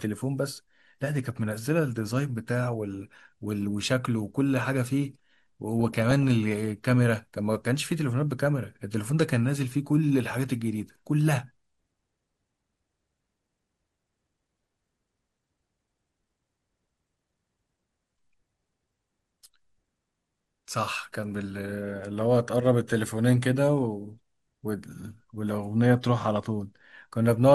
التليفون بس لا دي كانت منزلة الديزاين بتاعه وال... وال... وشكله وكل حاجة فيه و- وكمان الكاميرا كان ما كانش فيه تليفونات بكاميرا التليفون ده كان نازل فيه كل الحاجات الجديدة كلها صح كان بال... اللي هو تقرب التليفونين كده و... وال... والأغنية تروح على طول كنا بنقعد